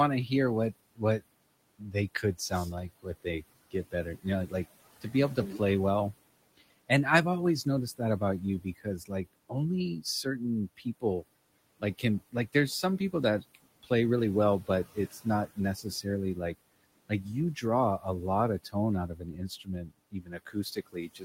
want to hear what what they could sound like what they get better you know like to be able to mm-hmm. play well and i've always noticed that about you because like only certain people like can like there's some people that play really well but it's not necessarily like like you draw a lot of tone out of an instrument even acoustically